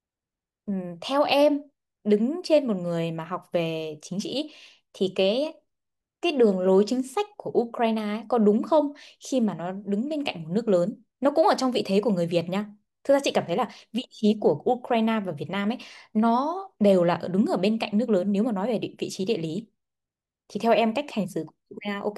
Ừ, theo em đứng trên một người mà học về chính trị ý, thì cái cái đường lối chính sách của Ukraine ấy, có đúng không khi mà nó đứng bên cạnh một nước lớn nó cũng ở trong vị thế của người Việt nha thực ra chị cảm thấy là vị trí của Ukraine và Việt Nam ấy nó đều là ở- đứng ở bên cạnh nước lớn nếu mà nói về địa, vị trí địa lý thì theo em cách hành xử của Ukraine